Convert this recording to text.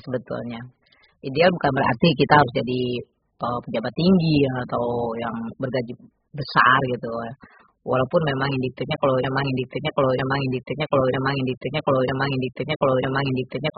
sebetulnya ideal bukan berarti kita harus jadi pejabat tinggi, atau yang bergaji besar gitu. Walaupun memang